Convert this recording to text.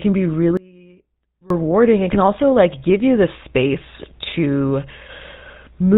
can be really rewarding. It can also like give you the space to